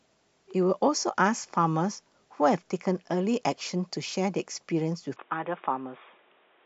it will also ask farmers who have taken early action to share their experience with other farmers